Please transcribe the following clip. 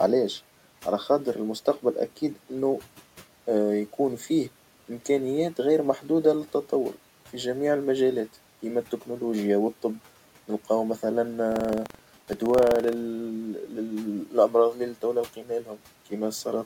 علاش؟ على خاطر المستقبل أكيد إنه يكون فيه إمكانيات غير محدودة للتطور في جميع المجالات كيما التكنولوجيا والطب نلقاو مثلًا دوا لل- للأمراض اللي دولة لقينالهم كما السرطان